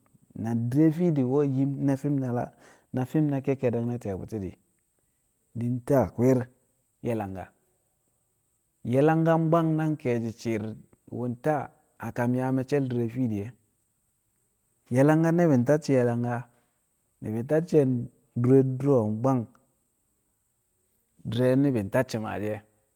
na di̱re̱ fiidi we̱ yim na fi̱m na na fi̱m na kekkedek ti̱ye̱ bu̱ti̱ di̱ ta a kwir ye̱ langka ye̱ langka bwang nang ke̱e̱shi̱ shi̱i̱r wu̱ ta a kam yaa me̱cce̱l di̱re̱ fiidi e̱ ye̱ langka ni̱bi̱ tacci̱ ye̱ langka ni̱bi̱ tacci̱ dure du̱ro̱ mbwang di̱re̱ ni̱bi̱ tacci̱ maashi̱ e̱